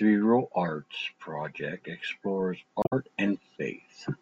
Cathedral Arts Project explores art and faith.